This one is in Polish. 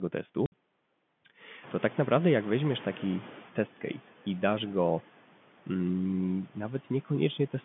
testu, to tak naprawdę jak weźmiesz taki test case i dasz go mm, nawet niekoniecznie